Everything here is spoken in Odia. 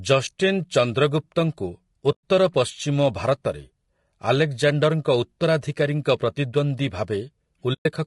ଜଷ୍ଟିନ୍ ଚନ୍ଦ୍ରଗୁପ୍ତଙ୍କୁ ଉତ୍ତରପଶ୍ଚିମ ଭାରତରେ ଆଲେକ୍‌ଜାଣ୍ଡର୍‌ଙ୍କ ଉତ୍ତରାଧିକାରୀଙ୍କ ପ୍ରତିଦ୍ୱନ୍ଦ୍ୱୀ ଭାବେ ଉଲ୍ଲେଖ